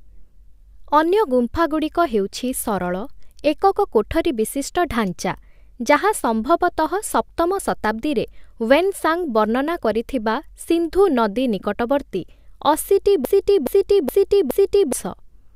ଅନ୍ୟ ଗୁମ୍ଫାଗୁଡ଼ିକ ହେଉଛି ସରଳ, ଏକକ କୋଠରୀ ବିଶିଷ୍ଟ ଢାଞ୍ଚା, ଯାହା ସମ୍ଭବତଃ ସପ୍ତମ ଶତାବ୍ଦୀରେ ହ୍ୱେନ-ସାଂ ବର୍ଣ୍ଣନା କରିଥିବା ସିନ୍ଧୁ ନଦୀ ନିକଟବର୍ତ୍ତୀ ୮୦ଟି ଅଂଶ ।